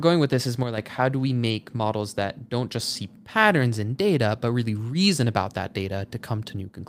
going with this is more like, how do we make models that don't just see patterns in data, but really reason about that data to come to new